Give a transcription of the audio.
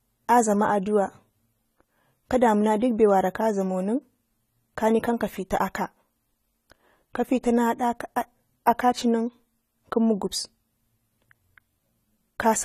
a dlama addu'a kadamuna dikbe wora ka dlamo nen kani kan ka fiti aka kefina ko mugu bus ka